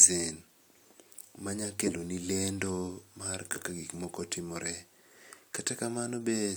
manyakeloni lendo mar kaka gikmoko timore, kata kamano be